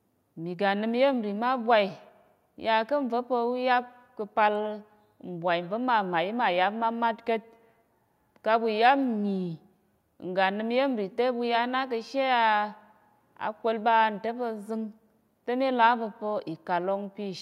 mmì. ganim iyemri ma bwai ya ka̱ nva̱pa̱ uyap ka̱pal nbwai va̱ma mayi mayap mamat ka̱t kaɓuyap mmì nganim iyemri te ɓuyana kashe a akwolɓa anta̱ pa̱zing ta̱ milaɓu pa̱ ikalong